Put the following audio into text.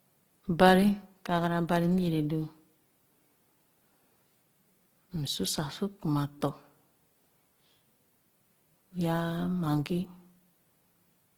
bari kaga bari m yere loo m su sa sor kuma tɔ̄ yaa mangi